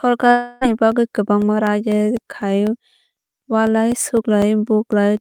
Sorkar chini bagwui kwbangma raida tui khai walai suglai bulai